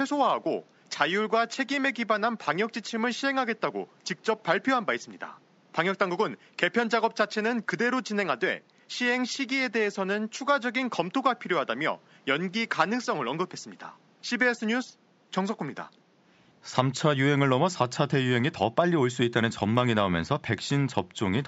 최소화하고 자율과 책임에 기반한 방역 지침을 시행하겠다고 직접 발표한 바 있습니다. 방역 당국은 개편 작업 자체는 그대로 진행하되 시행 시기에 대해서는 추가적인 검토가 필요하다며 연기 가능성을 언급했습니다. CBS 뉴스 정석구입니다. 3차 유행을 넘어 4차 대유행이 더 빨리 올 수 있다는 전망이 나오면서 백신 접종이